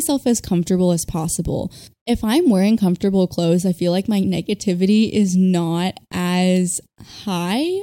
myself as comfortable as possible. If I'm wearing comfortable clothes, I feel like my negativity is not as high.